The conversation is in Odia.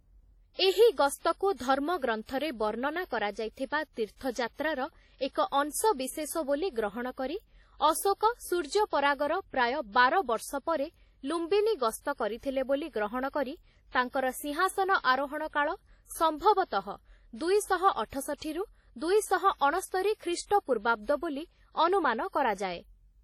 ଏହି ଗସ୍ତକୁ ଧର୍ମଗ୍ରନ୍ଥରେ ବର୍ଣ୍ଣନା କରାଯାଇଥିବା ତୀର୍ଥଯାତ୍ରାର ଏକ ଅଂଶବିଶେଷ ବୋଲି ଗ୍ରହଣ କରି, ଅଶୋକ ସୂର୍ଯ୍ୟପରାଗର ପ୍ରାୟ ବାର ବର୍ଷ ପରେ ଲୁମ୍ବିନୀ ଗସ୍ତ କରିଥିଲେ ବୋଲି ଗ୍ରହଣ କରି, ତାଙ୍କର ସିଂହାସନ ଆରୋହଣ କାଳ ସମ୍ଭବତଃ ଦୁଇଶହ ଅଠଷଠି - ଦୁଇଶହ ଅଣସ୍ତରି ଖ୍ରୀଷ୍ଟପୂର୍ବାବ୍ଦ ବୋଲି ଅନୁମାନ କରାଯାଏ ।